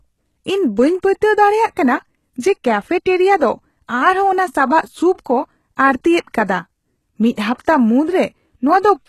ᱤᱧ ᱵᱟᱹᱧ ᱯᱟᱹᱛᱭᱟᱹᱣ ᱫᱟᱲᱮᱭᱟᱜ ᱠᱟᱱᱟ ᱡᱮ ᱠᱮᱯᱷᱮᱴᱮᱨᱤᱭᱟ ᱫᱚ ᱟᱨᱦᱚᱸ ᱚᱱᱟ ᱥᱟᱵᱟᱜ ᱥᱩᱯ ᱠᱚ ᱟᱹᱲᱛᱤᱭᱮᱫᱟ ᱟᱠᱟᱫᱟ ᱾ ᱢᱤᱫ ᱦᱟᱯᱛᱟ ᱢᱩᱫᱽᱨᱮ ᱱᱚᱶᱟ ᱫᱚ